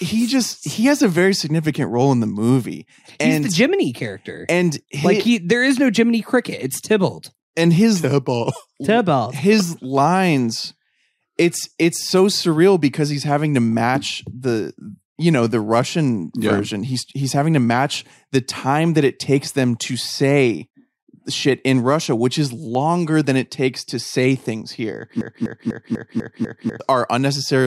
he just he has a very significant role in the movie. And, He's the Jiminy character, and his, like he there is no Jiminy Cricket. It's Tibbled. and his Tibble Tybalt. his lines it's it's so surreal because he's having to match the you know the Russian yeah. version. He's he's having to match the time that it takes them to say shit in Russia, which is longer than it takes to say things here. are unnecessarily